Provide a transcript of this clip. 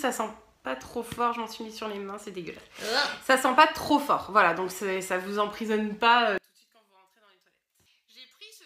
ça sent pas trop fort, j'en suis mis sur les mains, c'est dégueulasse. Ah. Ça sent pas trop fort, voilà, donc ça vous emprisonne pas euh, tout de suite quand vous rentrez dans les toilettes. J'ai pris